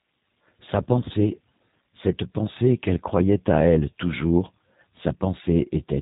Sa pensée, cette pensée qu'elle croyait à elle toujours, sa pensée était